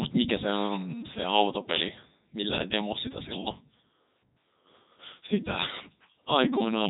muista, mikä se on se autopeli, millä ne demos sitä silloin sitä aikoinaan,